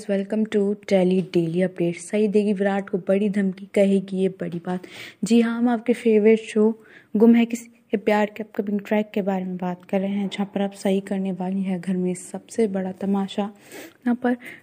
welcome to tele daily update सही देगी विराट को बड़ी धमकी कहेगी ये बड़ी बात जी हाँ हम आपके फेवरेट शो गुम है किसी ये प्यार के अपकमिंग ट्रैक के बारे में बात कर रहे हैं जहाँ पर आप सही करने वाली है घर में सबसे बड़ा तमाशा यहाँ पर